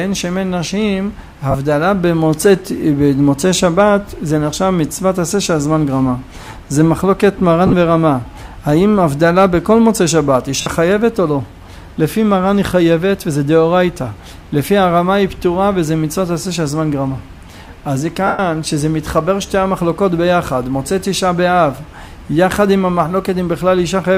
שמן נשים הבדלה במוצא, במוצא שבת זה נחשב מצוות עשה שהזמן גרמה זה מחלוקת מרן ורמה האם הבדלה בכל מוצאי שבת אישה חייבת או לא לפי מרן היא חייבת וזה דאורייתא לפי הרמה היא פטורה וזה מצוות עשה שהזמן גרמה אז זה כאן שזה מתחבר שתי המחלוקות ביחד, מוצא תשעה באב, יחד עם המחלוקת אם בכלל אישה חייבת